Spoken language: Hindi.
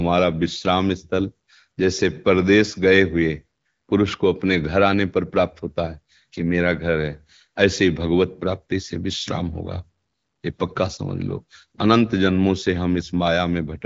हमारा विश्राम स्थल जैसे परदेश गए हुए पुरुष को अपने घर आने पर प्राप्त होता है कि मेरा घर है ऐसे ही भगवत प्राप्ति से विश्राम होगा ये पक्का समझ लो अनंत जन्मों से हम इस माया में भटक